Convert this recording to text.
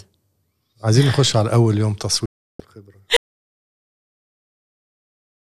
عايزين نخش على اول يوم تصوير والخبره